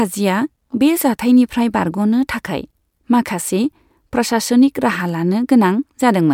सम्भाजीआ बे जाथायनिफ्राय बारग'नो थाखाय माखासे प्रशासनिक राहा लानो गोनां जादोंमोन।